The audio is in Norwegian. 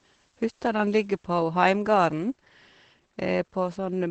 Hytta den ligger på heimgarden, på sånn